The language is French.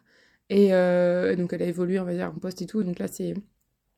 Euh, et donc elle a évolué, on va dire, en poste et tout. Donc là, c'est.